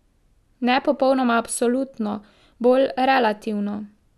Ne popolnoma absolutno, bolj relativno.